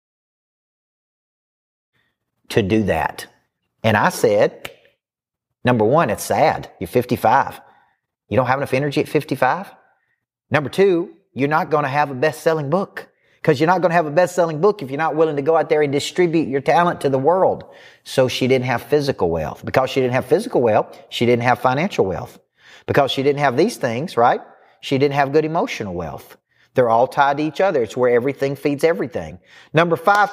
don't have enough energy to do that. And I said, Number one, it's sad. You're 55. You don't have enough energy at 55? Number two, you're not going to have a best selling book because you're not going to have a best selling book if you're not willing to go out there and distribute your talent to the world. So she didn't have physical wealth. Because she didn't have physical wealth, she didn't have financial wealth. Because she didn't have these things, right? She didn't have good emotional wealth. They're all tied to each other. It's where everything feeds everything. Number five